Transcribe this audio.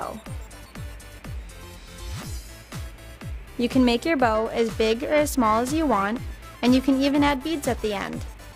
bow. You can make your bow as big or as small as you want, and you can even add beads at the end.